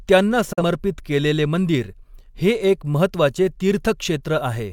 त्यांना समर्पित केलेले मंदिर हे एक महत्त्वाचे तीर्थक्षेत्र आहे.